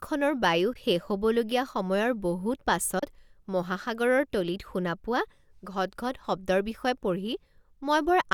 বায়ু শেষ হ'বলগীয়া সময়ৰ বহুত পাছত মহাসাগৰৰ তলিত শুনা পোৱা ঘট ঘট শব্দৰ বিষয়ে পঢ়ি মই বৰ